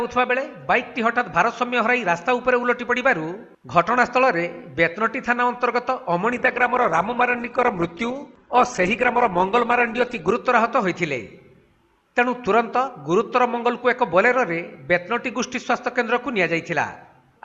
ଯାଉଥିବା ବେଳେ ବାଇକ୍ଟି ହଠାତ୍ ଭାରସାମ୍ୟ ହରାଇ ରାସ୍ତା ଉପରେ ଓଲଟି ପଡ଼ିବାରୁ ଘଟଣାସ୍ଥଳରେ ବେତନଟି ଥାନା ଅନ୍ତର୍ଗତ ଅମଣିଦା ଗ୍ରାମର ରାମମାରାଣ୍ଡିଙ୍କର ମୃତ୍ୟୁ ଓ ସେହି ଗ୍ରାମର ମଙ୍ଗଲ ମାରାଣ୍ଡି ଅତି ଗୁରୁତରାହତ ହୋଇଥିଲେ ତେଣୁ ତୁରନ୍ତ ଗୁରୁତର ମଙ୍ଗଲକୁ ଏକ ବୋଲେରରେ ବେତନଟି ଗୋଷ୍ଠୀ ସ୍ୱାସ୍ଥ୍ୟ କେନ୍ଦ୍ରକୁ ନିଆଯାଇଥିଲା